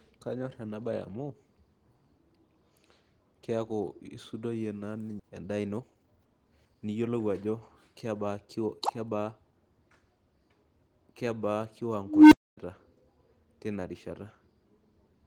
Knayorr ena baye amu keeku isudoyie naa ninye endaa ino niyiolou ajo kebaa niata tina rishata.